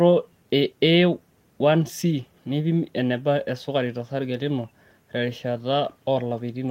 e A1C neipim eneba esukari tosarge lino terishata oolapaitin